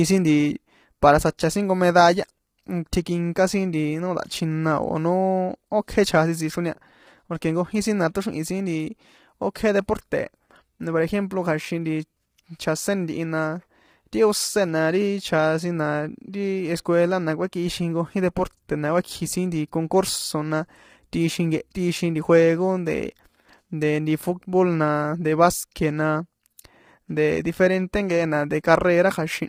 sin nti para tsjacha sin jnko medalla tjikinká sin nti nó nda̱chjina o̱ nó ókje chjasin tsixroni a porque nkojin sin na tóxrihi̱n ókje deporte̱ por ejemplo kja̱xin chjaséni ntihi na ti ósé na ti chjasin na ri escuela na kuékixin nkojin deporte̱ na kuékji sin nti nkojin concurso na tꞌixin nke juego de de nti futbol na de baske na de diferente nkehe na de carrera kja̱xin.